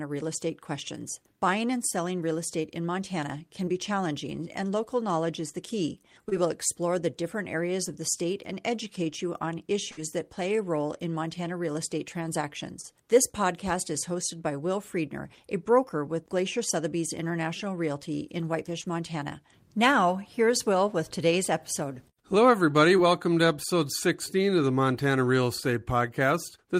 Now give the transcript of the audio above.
real estate questions. Buying and selling real estate in Montana can be challenging, and local knowledge is the key. We will explore the different areas of the state and educate you on issues that play a role in Montana real estate transactions. This podcast is hosted by Will Friedner, a broker with Glacier Sotheby's International Realty in Whitefish, Montana. Now, here's Will with today's episode. Hello, everybody. Welcome to episode 16 of the Montana Real Estate Podcast. This